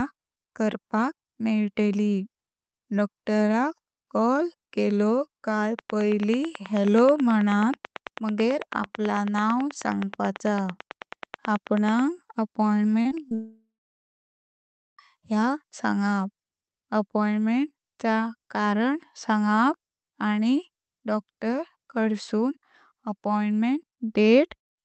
करपाक मेळतली। डॉक्टरक कॉल केलो काए पोईली हेलो म्हुनन मगे अपला नाव सांगपाच्य। आपनाक अपॉइंटमेंट ह्य सांगपाच्य। अपॉइंटमेंट चा कारण सांगप आनी डॉक्टर कडसून अपॉइंटमेंट डेट